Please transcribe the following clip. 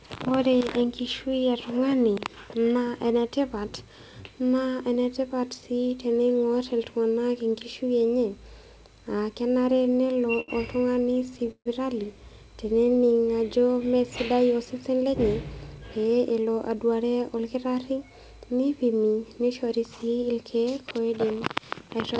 Ore enkishui e tung'ani, naa enetipat oleng'naa enetipat sii teneing'or iltung'anak enkishui enye, naa kenare nelo oltung'ani sipitali, tenening ajo mee sidai osesen lenye, pee elo aduare olkitari, neipimi, neishori sii ilkeek oidim